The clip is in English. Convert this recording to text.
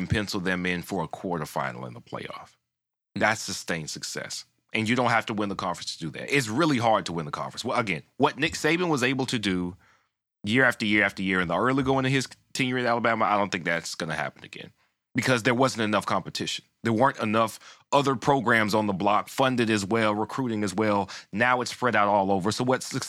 pencil them in for a quarterfinal in the playoff. Hmm. That's sustained success. And you don't have to win the conference to do that. It's really hard to win the conference. Well, again, what Nick Saban was able to do year after year after year in the early going of his tenure at Alabama, I don't think that's going to happen again because there wasn't enough competition. There weren't enough other programs on the block, funded as well, recruiting as well. Now it's spread out all over. So, what success